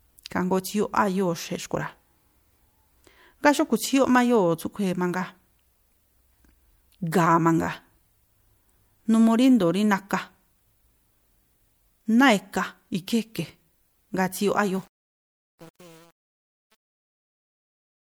Ikhaa jngóó tsíyóꞌ áyóo̱ xe xkui̱ rá. Ngáa̱ xúꞌkhui̱ tsíyóꞌ má áyóo̱ tsúꞌkhui̱ mangaa, ga̱a mangaa, numuu ríndo̱o rí naka, náa̱ eka, ikhí e̱ke̱, ngáa̱ tsíyóꞌ áyóo̱, porke mbáku ú iki̱xi̱i̱,